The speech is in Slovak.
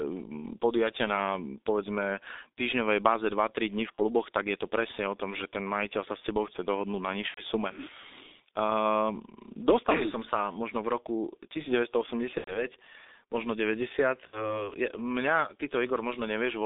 mm, podujatia na povedzme týždňovej báze 2-3 dní v kluboch, tak je to presne o tom, že ten majiteľ sa s tebou chce dohodnúť na nižšej sume. Mm-hmm. Ehm, dostal by som sa možno v roku 1989 možno 90. E, mňa, títo Igor možno nevieš,